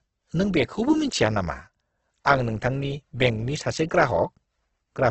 नों बेखौबो मिन्थिया नामा आं नोंथांनि बेंकनि सासे ग्राहक? (ग्राहक)